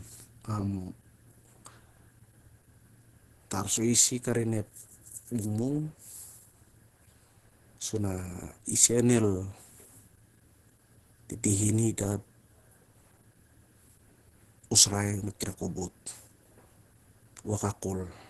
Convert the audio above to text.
a tar soi a isi karin ep mung suna i san el titih in i da ep usrai onep kirai kobot wakak kol.